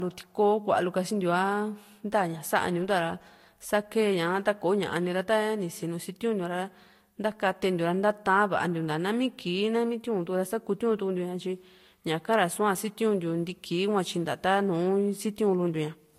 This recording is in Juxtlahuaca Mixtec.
tikoo kualu kasintiu a ntá ña santiu ntá ra sa kee ña´ha ta koo´ña nira tani sinu ni sintiuntiu ña ra ntakatentiu ña ra ntavantiu ntaa nami kii nami tiun tu ra sakutiu tukuntiou ña ñaka ra nusu´a situntiu ntikii hua tyi ntá ta nùù sitiuntiu lu ña